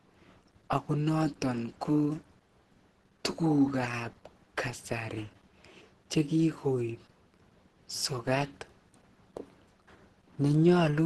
ak ko noton ko tukukab kasari chekikoib sokat nenyolu